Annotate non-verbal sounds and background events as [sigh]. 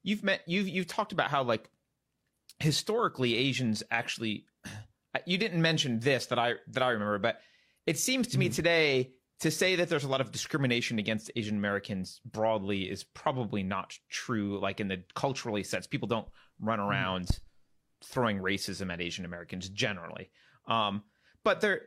you've met you've you've talked about how like historically Asians actually. [clears throat] You didn't mention this that I that I remember, but it seems to mm-hmm. me today to say that there's a lot of discrimination against Asian Americans broadly is probably not true. Like in the culturally sense, people don't run mm-hmm. around throwing racism at Asian Americans generally. Um, but there